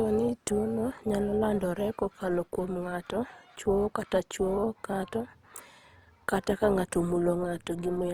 ni tuwono nyalo landore kokalo kuom ng'ato chwoyo kata chwowo ng'ato, kata ka ng'ato omulo ng'ato gi muya